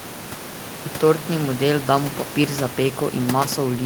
V tortni model damo papir za peko in maso